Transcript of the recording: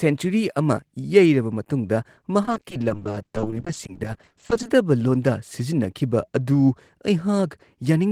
century ꯑꯃ ꯌꯩꯔꯕ ꯃꯇꯨꯡꯗ ꯃꯍꯥꯛꯀꯤ ꯂꯝꯕꯥ ꯇꯧꯔꯤꯕꯁꯤꯡꯗ ꯐꯖꯗꯕ ꯂꯣꯟꯗꯥ ꯁꯤꯖꯤꯟꯅꯈꯤꯕ ꯑꯗꯨ ꯑꯩꯍꯥꯛ ꯌꯥꯅꯤꯡꯗꯦ